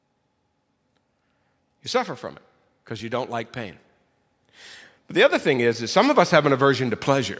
You suffer from it because you don't like pain. But the other thing is, is some of us have an aversion to pleasure